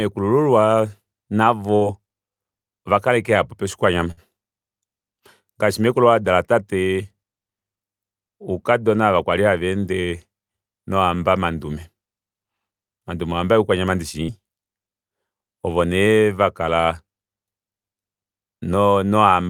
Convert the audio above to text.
Oomekulululwa navo ovakala ashike haapopi oshikwanyama ngaashi meekulu ou adala tate oukadona aava kwali hava ende nohamba mandume, mandume ohamba yaukwanyama ndishi ovo nee vakala no nohamba